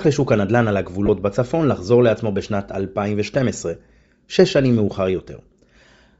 לשוק הנדל"ן על הגבולות בצפון לחזור לעצמו בשנת 2012, שש שנים מאוחר יותר.